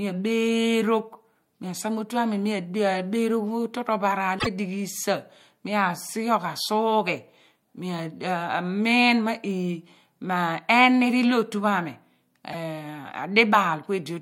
mi abeerogh mi asam otu ami mi abeeroghyogh torotoro bo araar ledighi isah mi asighiogh asughi mi amiin wo eeh me enir ilo otu ho ami adibaal ku edi